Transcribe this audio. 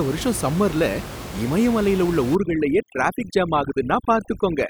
வருஷம் சம்மர்ல இமய மலைல உள்ள ஊர்கள்ளயே ட்ராஃபிக் ஜேம் ஆகுதுன்னா பார்த்துக்கோங்க!